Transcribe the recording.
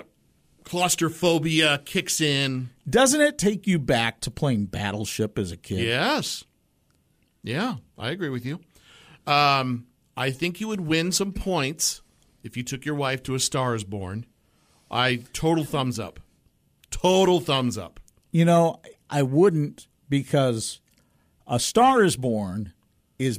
claustrophobia kicks in. Doesn't it take you back to playing Battleship as a kid? Yes. Yeah, I agree with you. Um, I think you would win some points if you took your wife to a Star is Born. I total thumbs up. Total thumbs up. You know, I wouldn't because A Star is Born is